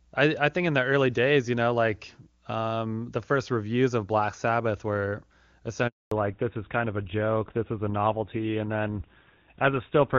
I, I think in the early days, you know, like um, the first reviews of Black Sabbath were essentially like this is kind of a joke, this is a novelty, and then as it still